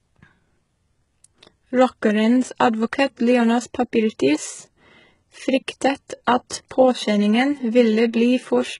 Rockerens advokat, Leonas Papirtis, fryktet at påkjenningen ville bli for